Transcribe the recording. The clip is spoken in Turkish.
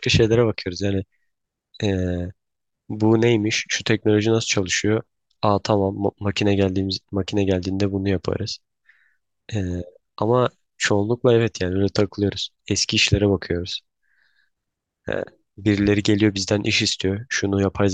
şeylere bakıyoruz. Yani eee, bu neymiş? Şu teknoloji nasıl çalışıyor? Aa tamam ma- makine geldiğimiz makine geldiğinde bunu yaparız. Eee, ama çoğunlukla evet yani öyle takılıyoruz. Eski işlere bakıyoruz. Eee, birileri geliyor bizden iş istiyor. Şunu yapay